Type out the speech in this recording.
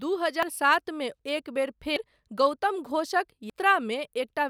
दू हजार सात मे एक बेर फेर गौतम घोषक 'यात्रा' मे एकटा